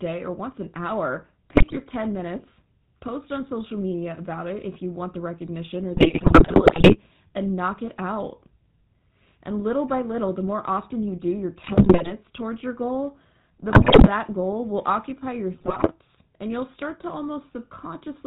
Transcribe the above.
day or once an hour, pick your 10 minutes post on social media about it if you want the recognition or the accountability and knock it out. And little by little, the more often you do your 10 minutes towards your goal, the more that goal will occupy your thoughts, and you'll start to almost subconsciously